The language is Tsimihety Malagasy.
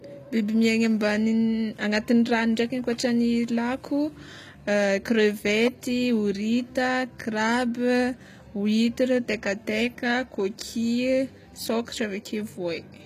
Biby miaigny ambanin'ny agnatin'ny ragno ndraiky ankoatran'ny lako: krevety, horita, krabe, huitre, tekateka, coquille, sokatra aveke voay.